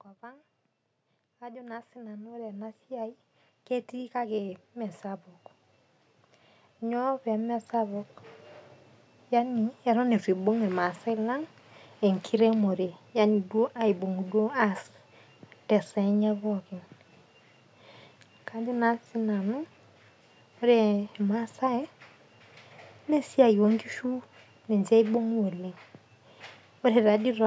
aang', ajo naa siinanu ore ena siai ketii kake Mee sapuk. Nyoo pemee sapuk? Ewuen eitu eibung' ilmaasai lang enkiremore, Yani duao aibung' aas te esaa enye pookin. Kajo naa siinanu, ore ilmaasai naa esiai oo nkishu ninche eibung'a oleng'. Ore taadei